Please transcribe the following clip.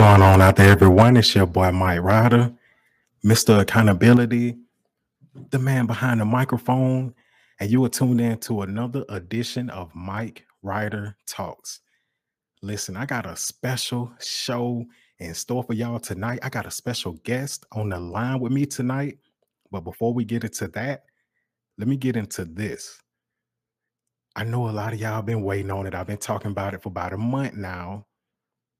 going on out there, everyone? It's your boy Mike Ryder, Mr. Accountability, the man behind the microphone, and you are tuned in to another edition of Mike Ryder Talks. Listen, I got a special show in store for y'all tonight. I got a special guest on the line with me tonight. But before we get into that, let me get into this. I know a lot of y'all been waiting on it. I've been talking about it for about a month now.